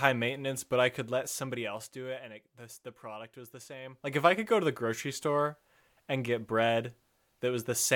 high maintenance, but I could let somebody else do it and it, the, the product was the same. Like if I could go to the grocery store and get bread that was the same